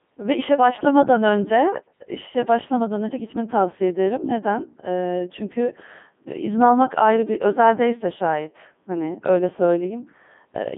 Ve işe başlamadan önce işe başlamadan önce gitmeni tavsiye ederim. Neden? Ee, çünkü izin almak ayrı bir özeldeyse şayet hani öyle söyleyeyim. Ee,